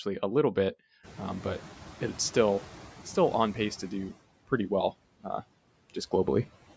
a little bit, um, but it's still still on pace to do pretty well uh, just globally.